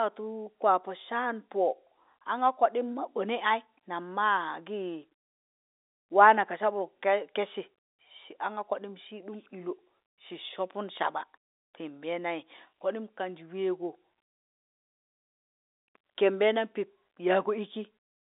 watọ kwa pọ saan pọọ anga kọɗịịm ma ọnị ai nam ma gị waana ka sabụtgọ kẹsị sị anga kọɗịm sị ɗịm ịlọ sị sọpụn saba tị nbẹndamị kọɗịm kanjị wẹẹgọ kẹb nbẹndam pịb yaagọ ịkị